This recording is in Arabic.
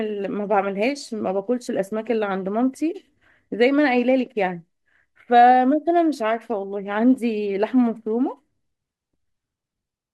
بعمل ما بعملهاش ما باكلش الأسماك اللي عند مامتي زي ما أنا قايلة لك يعني فمثلا مش عارفة والله عندي لحمة مفرومة